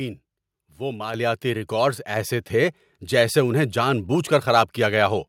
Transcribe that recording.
وہ مالیاتی ریکارڈز ایسے تھے جیسے انہیں جان بوجھ کر خراب کیا گیا ہو!